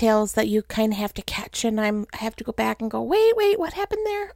details that you kind of have to catch, and I'm I have to go back and go, wait, wait, what happened there?